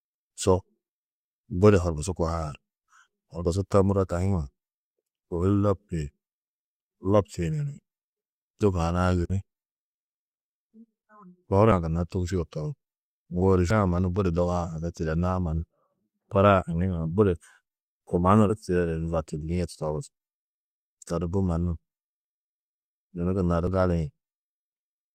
su budi horgusu kohaar. Horgusu to muro dahu-ã kohurî loptiyi, loptiyunu ni du maana-ã yunu kohurã gunna togusîe togus. Ŋgo êriše-ã mannu budi doga-ã haki tidennãá mannu karaha haŋiĩ mannu budi kumanuru tidedu ni zabtidinîe tudogus, to di bu mannu yunu gunna du gali-ĩ,